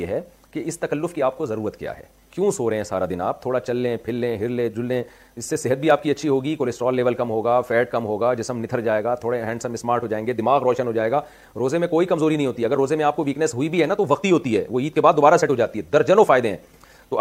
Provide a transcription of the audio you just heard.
ये है कि इस तकल्लुफ़ की आपको ज़रूरत क्या है क्यों सो रहे हैं सारा दिन आप थोड़ा चल लें फिर लें हिर लें जुल लें इससे सेहत भी आपकी अच्छी होगी कोलेस्ट्रॉल लेवल कम होगा फैट कम होगा जिसम निथर जाएगा थोड़े हैंडसम स्मार्ट हो जाएंगे दिमाग रोशन हो जाएगा रोज़े में कोई कमज़ोरी नहीं होती अगर रोज़े में आपको वीकनेस हुई भी है ना तो वक्ती होती है वो ईद के बाद दोबारा सेट हो जाती है दर्जनों फ़ायदे हैं तो